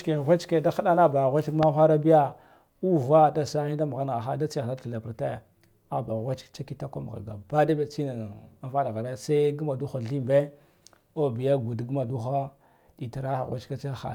ghwachke da hunaɗa baha ghwara beya, uva dasahine da nigha nighaha da tsahen da thighal bertha ah baha tsetsa kitakwe biya gabaɗaya anvara nghara sai buladukal dhilniɓe uwbeya guts buladuhan tirahan ghwachke hathe